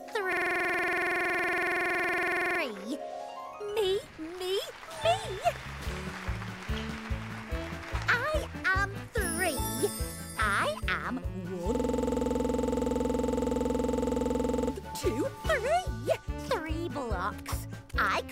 three. Me, me, me. I am three. I am one, two, three. Three blocks. I could